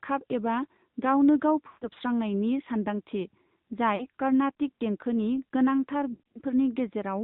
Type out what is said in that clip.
हरखाब एबा गावनो गाव फोसाबस्रांनायनि सानदांथि, जाय कार्नाटिक देंखोनि गोनांथार बिथिंफोरनि गेजेराव